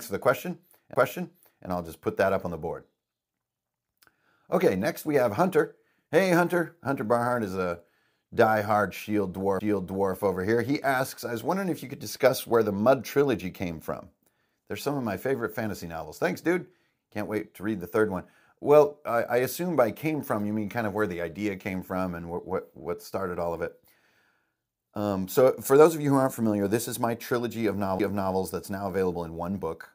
for the question, and I'll just put that up on the board. Okay, next we have Hunter. Hey, Hunter. Hunter Barhart is a die-hard shield dwarf over here. He asks, I was wondering if you could discuss where the Mud trilogy came from. They're some of my favorite fantasy novels. Thanks, dude. Can't wait to read the third one. Well, I, I assume by came from, you mean kind of where the idea came from and what, what, what started all of it. Um, so, for those of you who aren't familiar, this is my trilogy of novels that's now available in one book